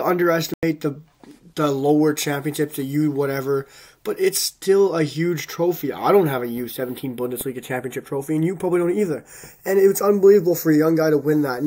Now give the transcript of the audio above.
underestimate the the lower championships, the U whatever, but it's still a huge trophy. I don't have a U17 Bundesliga championship trophy, and you probably don't either. And it was unbelievable for a young guy to win that, and